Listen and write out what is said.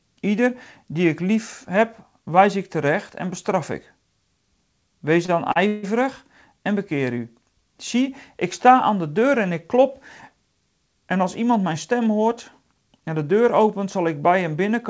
Ieder die ik lief heb, wijs ik terecht en bestraf ik. Wees dan ijverig en bekeer u. Zie, ik sta aan de deur en ik klop, en als iemand mijn stem hoort en de deur opent, zal ik bij hem